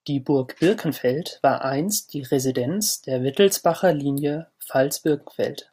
Die Burg Birkenfeld war einst die Residenz der Wittelsbacher Linie Pfalz-Birkenfeld.